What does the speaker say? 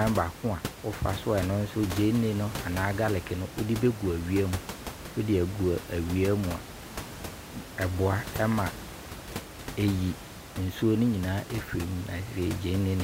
baako a wo fa so a, ɛno nso gyeene no anaa 'garlic' no wo de bɛgu awia mu. Wo de gu awia mu a, ɛboa ma ɛyi nsuo no nyinaa firi mu. Na afei gyeene ne